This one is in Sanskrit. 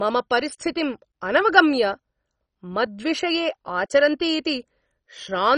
मम परिस्थितिं अनवगम्य मद्विषये आचरन्ति इति श्रान्तः